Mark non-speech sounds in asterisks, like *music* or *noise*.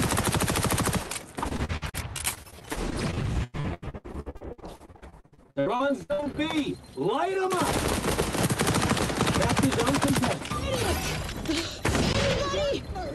on Zone B. Light them up! Capture's uncontested. Idiot! *gasps*